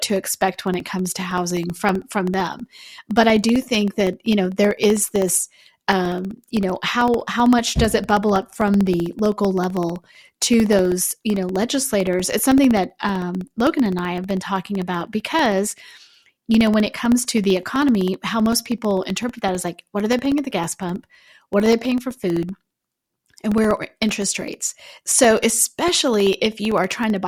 to expect when it comes to housing from from them but i do think that you know there is this um, you know how how much does it bubble up from the local level to those you know legislators it's something that um, logan and i have been talking about because you know, when it comes to the economy, how most people interpret that is like, what are they paying at the gas pump? What are they paying for food? And where are interest rates? So, especially if you are trying to